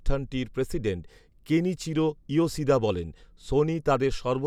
প্রতিষ্ঠানটির president Kenichiro Yoshida বলেন, Sony তাদের